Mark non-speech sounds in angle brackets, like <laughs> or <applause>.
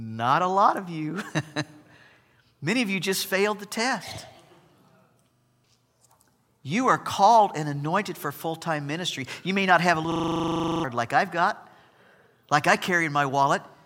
Not a lot of you. <laughs> Many of you just failed the test. You are called and anointed for full time ministry. You may not have a little card like I've got, like I carry in my wallet,